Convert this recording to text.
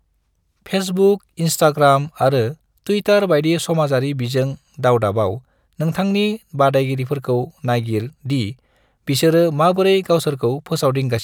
Facebook, Instagram आरो Twitter बायदि समाजारि बिजों दावदाबाव नोंथांनि बादायगिरिफोरखौ नायगिर दि बिसोरो माबोरै गावसोरखौ फोसावदिंगासिनो।